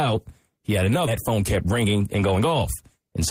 out, he had another that phone kept ringing and going off. And